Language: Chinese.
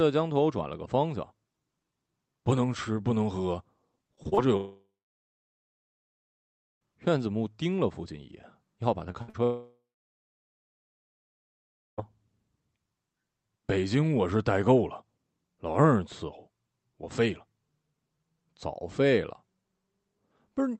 的将头转了个方向，不能吃，不能喝，活着有院子木盯了父亲一眼，要把他看穿北京我是待够了，老让人伺候，我废了，早废了。不是